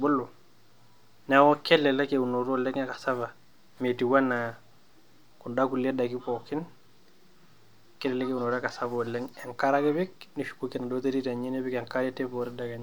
atubulu niaku kelelek oleng e wunoto e kasava metiu enaa kun`da kulie daiki pookin. Kelelek e unoto e kasava oleng enkare ake ipik nishukoki enaduo terit enye, nipik enkare teipa o tedekenya.